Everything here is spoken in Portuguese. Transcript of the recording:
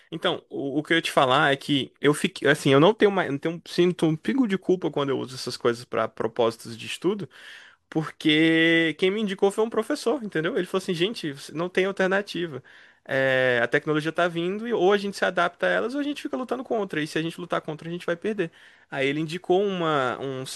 Então, o, o que eu ia te falar é que eu fiquei, assim, eu não tenho mais, não tenho, sinto um pingo de culpa quando eu uso essas coisas para propósitos de estudo, porque quem me indicou foi um professor, entendeu? Ele falou assim, gente, você não tem alternativa. É, a tecnologia tá vindo e ou a gente se adapta a elas ou a gente fica lutando contra. E se a gente lutar contra, a gente vai perder. Aí ele indicou uma, um